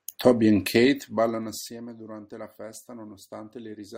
Toby e Kate ballano insieme durante la festa, nonostante le risate